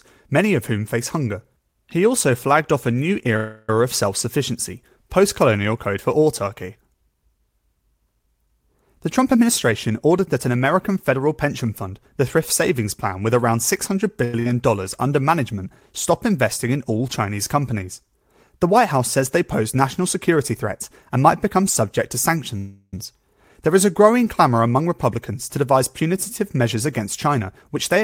many of whom face hunger. He also flagged off a new era of self sufficiency, post colonial code for autarky, the Trump administration ordered that an American federal pension fund, the Thrift Savings Plan, with around $600 billion under management, stop investing in all Chinese companies. The White House says they pose national security threats and might become subject to sanctions. There is a growing clamour among Republicans to devise punitive measures against China, which they